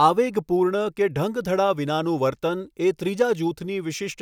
આવેગપૂર્ણ કે ઢંગધડા વિનાનું વર્તન એ ત્રીજા જૂથની વિશિષ્ટતા